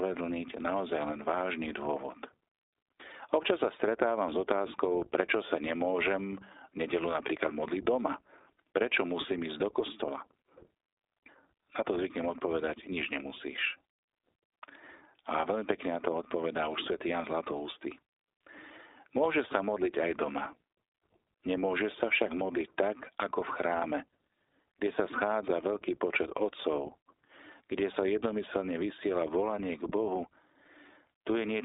ospravedlniť naozaj len vážny dôvod. Občas sa stretávam s otázkou, prečo sa nemôžem v nedelu napríklad modliť doma, prečo musím ísť do kostola. Na to zvyknem odpovedať, nič nemusíš. A veľmi pekne na to odpovedá už svätý Jan Zlatoústy. Môže sa modliť aj doma, Nemôže sa však modliť tak, ako v chráme, kde sa schádza veľký počet otcov, kde sa jednomyselne vysiela volanie k Bohu, tu je niečo